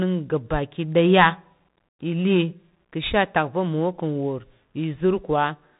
ga bakiɗaya ile kashe atak va̱ mmawo ka̱ wor izər ko a